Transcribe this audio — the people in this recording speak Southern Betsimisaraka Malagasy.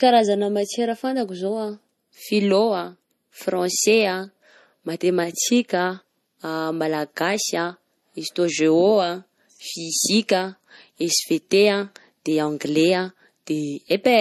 karazana matiera fantako zao: philo a, français a, matematika a, malagasy a, histo-geo a, fisika a, svt a, anglais a, de EPS.